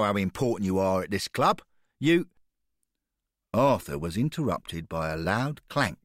how important you are at this club. You. Arthur was interrupted by a loud clank